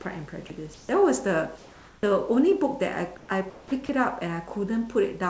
Pride and Prejudice that was the the only book I I I picked it up and I couldn't put it